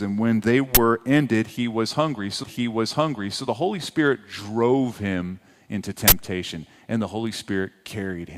And when they were ended, he was hungry. So the Holy Spirit drove him into temptation, and the Holy Spirit carried